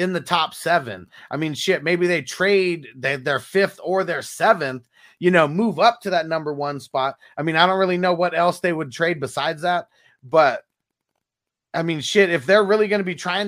in the top seven. I mean, shit, maybe they trade they, their fifth or their seventh, you know, move up to that number one spot. I mean, I don't really know what else they would trade besides that, but I mean, shit, if they're really going to be trying